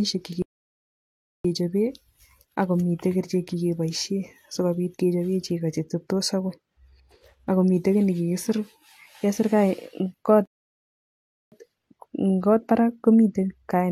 chekechope ako mitei kerichek chekepoishe asikopit kechop chego cheteptos akoi ako mitei kiiy nekikisiir, kesiir kot, eng kot barak komitei kainet